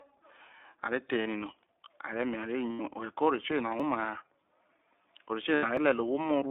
are theire no̠ are muo ere no reko ore tioyena woma ha ore hoye na re lela ohwo moorue